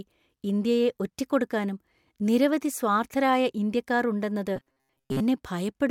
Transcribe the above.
ഇന്ത്യയെ ഒറ്റിക്കൊടുക്കാനും നിരവധി സ്വാര്‍ത്ഥരായ ഇന്ത്യക്കാർ ഉണ്ടെന്നത് എന്നെ ഭയപ്പെടുത്തുന്നു.